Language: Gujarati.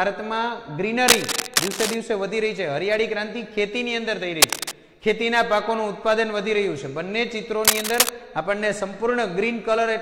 ભારતમાં ગ્રીનરી દિવસે દિવસે વધી રહી છે હરિયાળી ક્રાંતિ ખેતીની અંદર થઈ રહી છે ખેતીના પાકોનું ઉત્પાદન વધી રહ્યું છે બંને ચિત્રોની અંદર આપણને સંપૂર્ણ ગ્રીન કલર